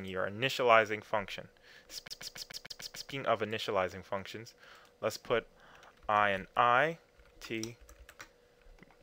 your initializing function. Speaking of initializing functions, let's put i and i, t,